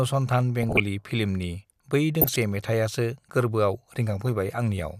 अनुसन्धान बेंगली फिल्मनि बै दोंसे मेथाइआसो गोरबोआव रिखांफैबाय आंनिआव